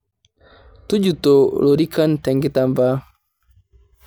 Tujuto lorikan te kitambaa.